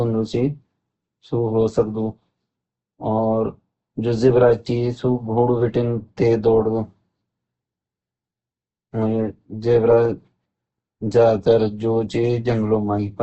हो सकदू और जो ज़ेबरा छ सू घोड़ू बेटीन तेज़ दोड़दु ज़ेबरा जादातर जंगलों मे